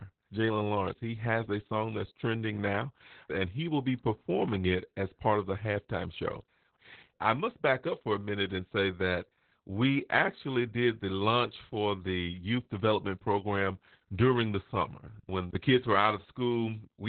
Jalen Lawrence. He has a song that's trending now, and he will be performing it as part of the halftime show. I must back up for a minute and say that we actually did the launch for the youth development program during the summer. When the kids were out of school, we